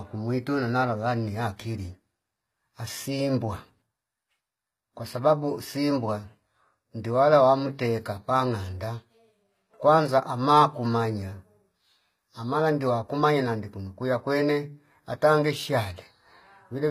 waku mwei tola nalogha ni akili asimbwa kwasababu simbwa ndiwalo wamuteka pananganda kwanza ama kumanya amala ndiwa kumai nandi kumkuya kwene ata ngeshale vile